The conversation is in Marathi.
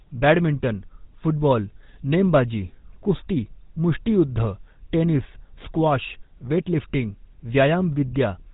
बॅडमिंटन, फुटबॉल, नेमबाजी, कुस्ती, मुष्टीयुद्ध, टेनिस, स्क्वॉश, वेटलिफ्टिंग, व्यायामविद्या,